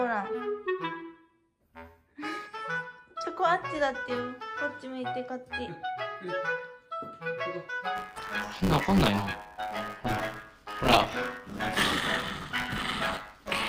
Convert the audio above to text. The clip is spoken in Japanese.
らん。チョコあっちだってよ。こっち向いてこっち。わかんないな。ほら。ほら。